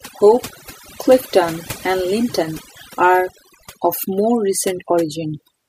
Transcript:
Hope, Clifton, and Linton are of more recent origin.